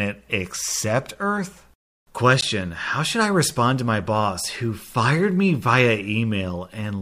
except Earth? Question How should I respond to my boss who fired me via email and